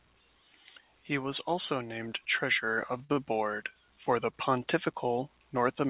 He was also named Treasurer of the Board for the Pontifical North